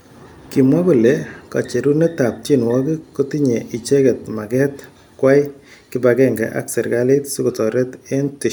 kimwa kole kacherunet ab tienwokik kotinye icheket maket kwai kipakenge ak serekalit sikotaret eng